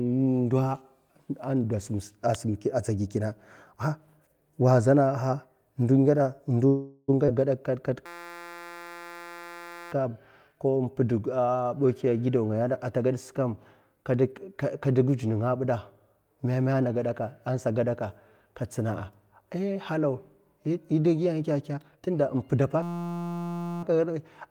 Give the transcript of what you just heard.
ndo inde a' tsiged kina ndon a' gedak kam kor inped kat kam bakwi a' gidaw nga nagedak kam guzh ninga'a, bidāda katsina i halaw igiye keka tinda mpedapa a' kaged kam a' wai